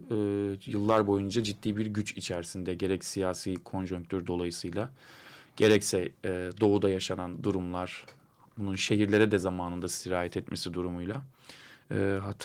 e, yıllar boyunca ciddi bir güç içerisinde gerek siyasi konjonktür dolayısıyla gerekse e, doğuda yaşanan durumlar bunun şehirlere de zamanında sirayet etmesi durumuyla e,